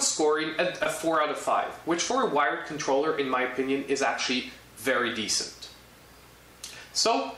it's scoring a, a 4 out of 5, which for a wired controller, in my opinion, is actually very decent. So